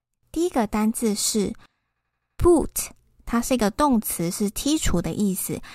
第一个单字是 boot。它是一个动词，是剔除的意思。